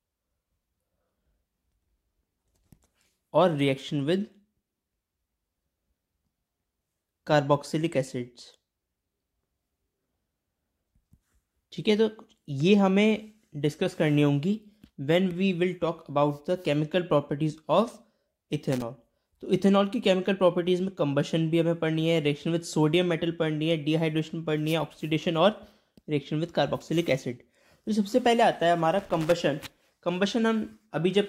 और reaction with carboxylic acids ठीक है तो ये हमें डिस्कस करनी होंगी when we will talk about the chemical properties of ethanol तो इथेनॉल की केमिकल प्रॉपर्टीज़ में कंबशन भी हमें पढ़नी है रिएक्शन विद सोडियम मेटल पढ़नी है डिहाइड्रेशन पढ़नी है ऑक्सीडेशन और रिएक्शन विद कार्बोक्सिलिक एसिड तो सबसे पहले आता है हमारा कंबशन कंबशन हम अभी जब